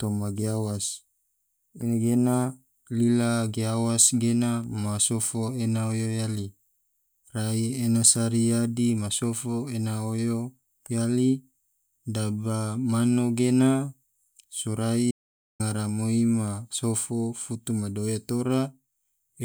toma giawas, anggena lila giawas gena masofo ena oyo yali, rai ena sari yadi masofo ena oyo yali, daba mano gena sorai ngaramoi masofo futu madoya tora,